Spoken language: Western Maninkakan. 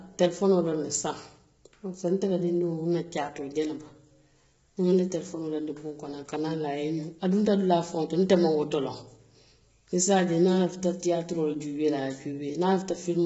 telafonoo loŋ ne saayiŋ pasiko n te la dindiŋo n na caatoo jeneba, niŋ n ŋa n na talafonoo laandi buŋo kono, a ka naa le a ye i ñuŋ a dunta dulaa faŋo to nte maŋ wo faŋo loŋ i se a je niŋ a lafita tiyaataroo juubee la a ye a juubee, niŋ a lafita filimoo